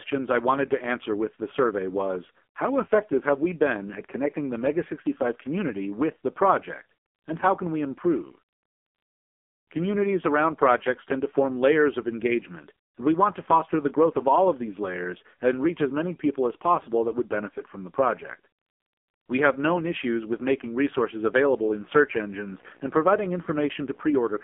questions I wanted to answer with the survey was how effective have we been at connecting the Mega 65 community with the project, and how can we improve? Communities around projects tend to form layers of engagement, and we want to foster the growth of all of these layers and reach as many people as possible that would benefit from the project. We have known issues with making resources available in search engines and providing information to pre order